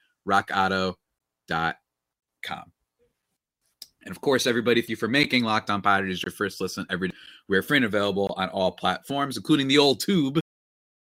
RockAuto.com. And of course, everybody, thank you for making Locked On Padres your first listen every day. We are free and available on all platforms, including the old tube.